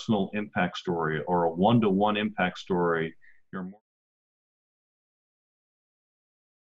personal impact story or a one to one impact story, you're more likely to get a donation. Ron, when you do your